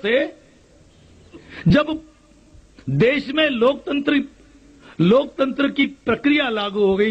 से जब देश में लोकतंत्र लोकतंत्र की प्रक्रिया लागू हो गई